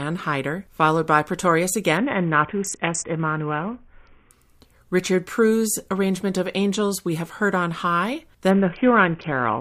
Anne Hyder, followed by Praetorius again and Natus Est Emmanuel. Richard Proulx's arrangement of Angels We Have Heard on High, then the Huron carol